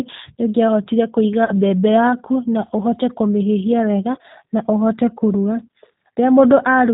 nĩũngĩahotire kũiga mbembe yaku, na ũhote kũmĩhĩhia wega, na ũhote kũruga. Rĩrĩa mũndũ